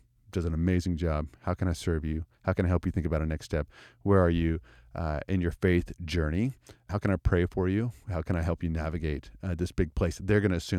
does an amazing job. How can I serve you? How can I help you think about a next step? Where are you uh, in your faith journey? How can I pray for you? How can I help you navigate uh, this big place? They're going to assume